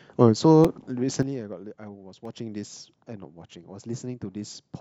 okay so recently I got I was watching this eh not watching I was listening to this